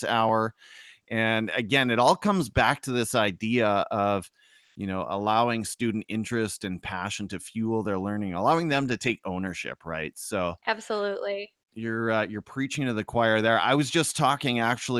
Hour. And again, it all comes back to this idea of, you know allowing student interest and passion to fuel their learning allowing them to take ownership right so absolutely you're uh, you're preaching to the choir there. I was just talking actually